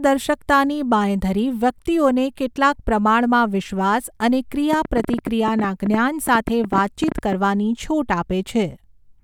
પારદર્શકતાની બાંયધરી વ્યક્તિઓને કેટલાક પ્રમાણમાં વિશ્વાસ અને ક્રિયાપ્રતિક્રિયાના જ્ઞાન સાથે વાતચીત કરવાની છૂટ આપે છે.